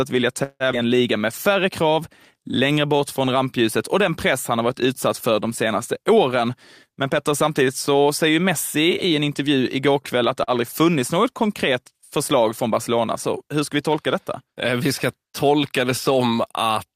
att vilja tävla en liga med färre krav längre bort från rampljuset och den press han har varit utsatt för de senaste åren. Men Petter, samtidigt så säger ju Messi i en intervju igår kväll att det aldrig funnits något konkret förslag från Barcelona. Så hur ska vi tolka detta? Eh, vi ska tolka det som att